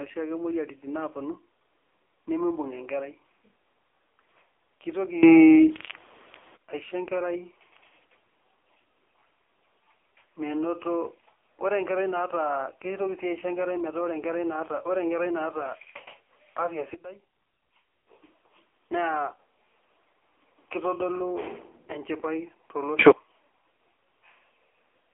noshi ake moyiaritin naaponu nemiibung' enkerai. KItoki aisho enkerai menoto ore enkerai naata kitoki sii aisho enkerai metaa ore enkerai naata ore enkerai naata afya sidai naa kitodolu enchipai tolosho.